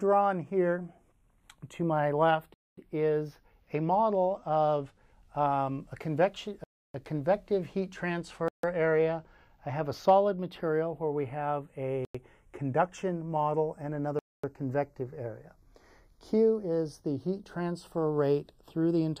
drawn here to my left is a model of um, a, convection, a convective heat transfer area. I have a solid material where we have a conduction model and another convective area. Q is the heat transfer rate through the